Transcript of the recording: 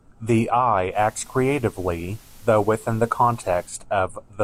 The "I" acts creatively, though within the context of the